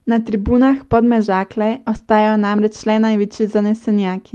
Na tribunah Podmežakle ostajajo namreč le največji zanesenjaki.